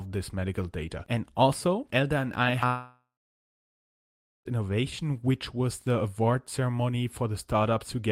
of this medical data. And also, Elda and I have Innovation, which was the award ceremony for the startups who